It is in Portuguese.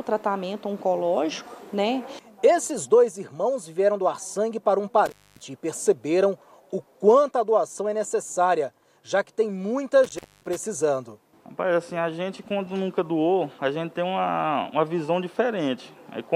tratamento oncológico, né? Esses dois irmãos vieram doar sangue para um parente e perceberam o quanto a doação é necessária, já que tem muita precisando. Rapaz, assim, a gente quando nunca doou, a gente tem uma, uma visão diferente. Aí como